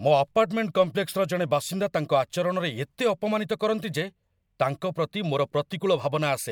ମୋ ଆପାର୍ଟମେଣ୍ଟ କମ୍ପ୍ଲେକ୍ସର ଜଣେ ବାସିନ୍ଦା ତାଙ୍କ ଆଚରଣରେ ଏତେ ଅପମାନିତ କରନ୍ତି ଯେ ତାଙ୍କ ପ୍ରତି ମୋର ପ୍ରତିକୂଳ ଭାବନା ଆସେ।